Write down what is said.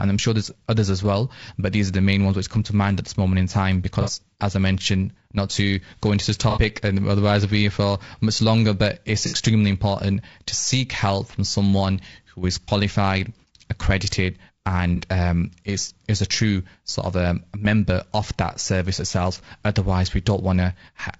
And I'm sure there's others as well, but these are the main ones which come to mind at this moment in time because, as I mentioned, not to go into this topic and otherwise we for much longer, but it's extremely important to seek help from someone who is qualified, accredited, and um, is is a true sort of a member of that service itself. Otherwise, we don't want to ha-